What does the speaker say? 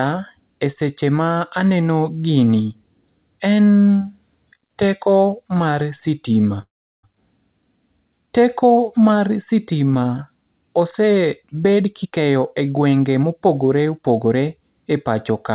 e seche ma aneno gini, en teko mar sitima. Teko mar sitima osebed kikeyo e gwenge mopogore opogore e pacho ka.